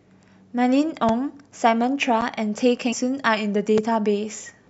Mylene Ong Simon Chua and Tay Kheng Soon are in the database